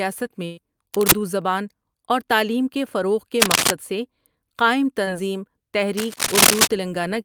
ریاست میں اردو زبان اور تعلیم کے فروغ کے مقصد سے قائم تنظیم تحریک اردو تلنگانہ